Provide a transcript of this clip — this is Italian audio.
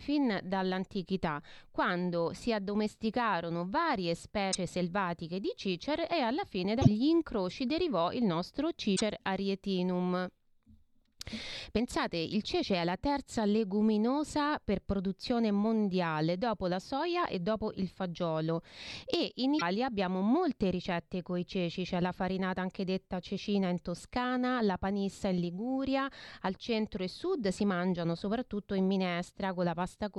fin dall'antichità, quando si addomesticarono varie specie selvatiche di Cicer e alla fine da quegli incroci derivò il nostro Cicer Cicer Arietinum. Pensate, il cece è la terza leguminosa per produzione mondiale dopo la soia e dopo il fagiolo e in Italia abbiamo molte ricette con i ceci, c'è la farinata anche detta cecina in Toscana, la panissa in Liguria, al centro e sud si mangiano soprattutto in minestra con la pasta